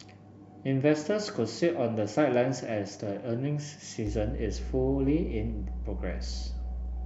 investors could sit on the sidelines as the earnings season is fully in progress